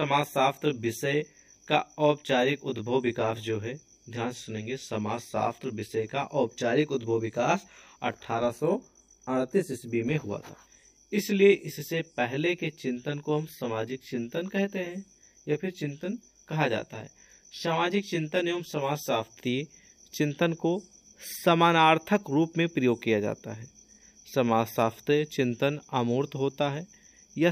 समाजशास्त्र विषय का औपचारिक उद्भव विकास जो है ध्यान से सुनेंगे समाजशास्त्र विषय का औपचारिक उद्भव विकास अट्ठारह अड़तीस ईस्वी में हुआ था इसलिए इससे पहले के चिंतन को हम सामाजिक चिंतन कहते हैं या फिर चिंतन कहा जाता है सामाजिक चिंतन एवं समाजशास्त्रीय चिंतन को समानार्थक रूप में प्रयोग किया जाता है समाजशास्त्रीय चिंतन अमूर्त होता है यह